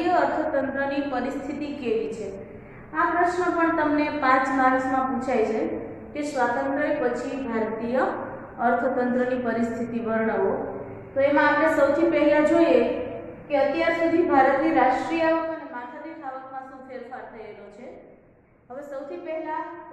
અર્થતંત્રની પરિસ્થિતિ કેવી છે આ પ્રશ્ન પણ તમને પાંચ માર્ક્સમાં પૂછાય છે કે સ્વાતંત્ર્ય પછી ભારતીય અર્થતંત્રની પરિસ્થિતિ વર્ણવો તો એમાં આપણે સૌથી પહેલાં જોઈએ કે અત્યાર સુધી ભારતની રાષ્ટ્રીય આવક અને માથાદીઠ આવકમાં શું ફેરફાર થયેલો છે હવે સૌથી પહેલાં